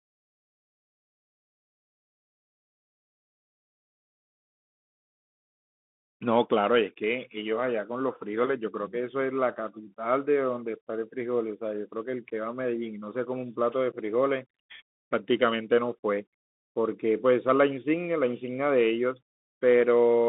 No, claro, y es que ellos allá con los frijoles, yo creo que eso es la capital de donde está el frijoles. O sea, yo creo que el que va a Medellín y no se come un plato de frijoles, prácticamente no fue. Porque pues esa es la insignia, la insignia de ellos. Pero